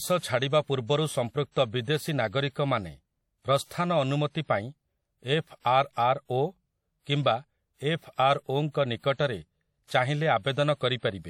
ଦେଶ ଛାଡିବା ପୂର୍ବରୁ ସମ୍ପୃକ୍ତ ବିଦେଶୀ ନାଗରିକମାନେ ପ୍ରସ୍ଥାନ ଅନୁମତି ପାଇଁ 'ଏଫ୍ ଆର୍ ଆର୍ ଓ' କିମ୍ବା 'ଏଫ୍ ଆର୍ ଓ'ଙ୍କ ନିକଟରେ ଚାହିଁଲେ ଆବେଦନ କରିପାରିବେ ।